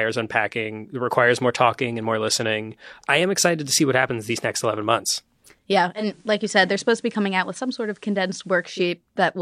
unpacking, requires more talking and more listening. I am excited to see what happens these next eleven months. Yeah, and like you said, they're supposed to be coming out with some sort of condensed worksheet that